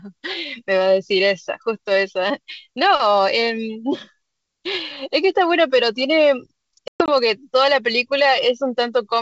me va a decir esa, justo esa. No, em, es que está bueno, pero tiene, es como que toda la película es un tanto